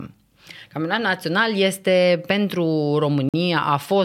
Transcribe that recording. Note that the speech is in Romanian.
Campionatul național este pentru România, a fost